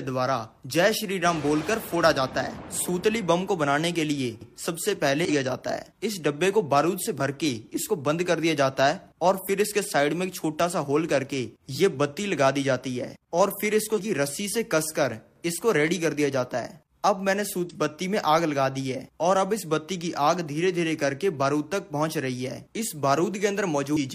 द्वारा जय श्री राम बोलकर फोड़ा जाता है सूतली बम को बनाने के लिए सबसे पहले लिया जाता है इस डब्बे को बारूद से भर के इसको बंद कर दिया जाता है और फिर इसके साइड में एक छोटा सा होल करके ये बत्ती लगा दी जाती है और फिर इसको की रस्सी से कस इसको रेडी कर दिया जाता है अब मैंने सूतली बत्ती में आग लगा दी है और अब इस बत्ती की आग धीरे धीरे करके बारूद तक पहुंच रही है इस बारूद के अंदर मौजूदा चीजें